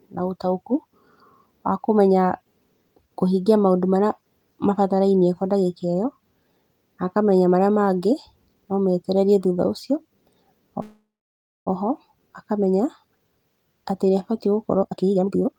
na ũtaũku, wa kũmenya kũhingia maũndũ marĩa mabatarainie kwa ndagĩka ĩo, na akamenya marĩa mangĩ no metererie thutha ũcio. Oho, akamenya atĩ nĩ abatiĩ gũkorwo akĩigĩra mũthithũ